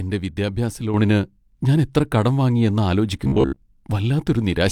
എന്റെ വിദ്യാഭ്യാസ ലോണിന് ഞാൻ എത്ര കടം വാങ്ങിയെന്നാലോചിക്കുമ്പോൾ വല്ലാത്തൊരു നിരാശ.